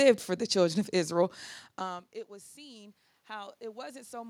lived for the children of Israel, um, it was seen how it wasn't so